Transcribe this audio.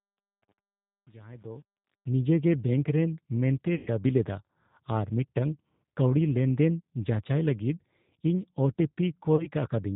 ᱨᱤᱧ ᱛᱟᱦᱮᱸ ᱠᱟᱱᱟ ᱡᱟᱦᱟᱸᱭ ᱫᱚ ᱱᱤᱡᱮᱜᱮ ᱵᱮᱹᱝᱠ ᱨᱮᱱ ᱢᱮᱱᱛᱮᱭ ᱫᱟᱹᱵᱤ ᱞᱮᱫᱟ ᱟᱨ ᱢᱤᱫᱴᱟᱝ ᱠᱟᱹᱣᱰᱤ ᱞᱮᱱᱫᱮᱱ ᱡᱟᱪᱟᱭ ᱞᱟᱹᱜᱤᱫ ᱤᱧ ᱳ ᱴᱤ ᱯᱤᱭ ᱠᱚᱭ ᱠᱟ ᱟᱠᱟᱫᱤᱧᱟᱹ